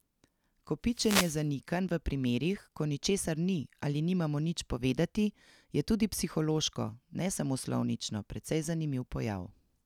Kopičenje zanikanj v primerih, ko ničesar ni ali nimamo nič povedati, je tudi psihološko, ne samo slovnično, precej zanimiv pojav ...